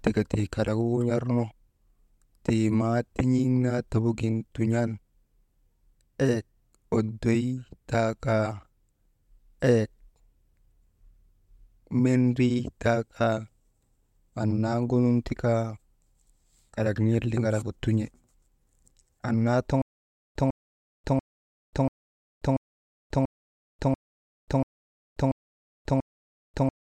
tika tii kalagu wun̰ar nu tii maa tin̰iŋ naa tabugin tun̰an eyek oddoy taa kaa, eyek mendrii taa kaa, annaa ŋonun tikaa kalak n̰iliŋalagu tun̰e. Annaa toŋon